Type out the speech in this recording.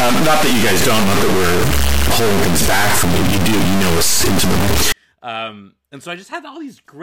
Um, not that you guys don't, not that we're holding things back from you. You do, you know us intimately. Um, and so I just had all these